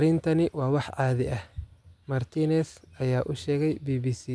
"Arrintani waa wax caadi ah," Martínez ayaa u sheegay BBC.